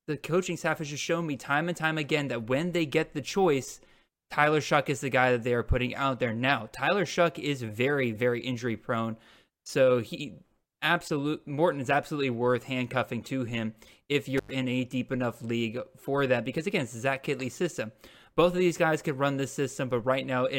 the coaching staff has just shown me time and time again that when they get the choice – Tyler Shough is the guy that they are putting out there now. Tyler Shough is very, very injury prone. So he absolute Morton is absolutely worth handcuffing to him if you're in a deep enough league for that. Because again, it's Zach Kittley system. Both of these guys could run this system, but right now it